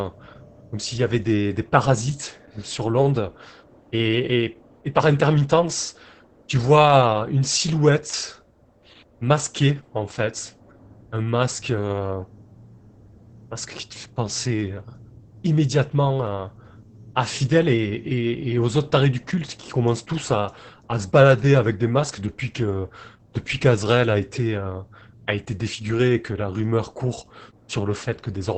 comme s'il y avait des, parasites sur l'onde. Et, par intermittence, tu vois une silhouette masquée en fait, un masque, masque qui te fait penser immédiatement à à Fidèle et, aux autres tarés du culte qui commencent tous à, se balader avec des masques depuis que depuis qu'Azrael a été euh, a été défiguré et que la rumeur court sur le fait que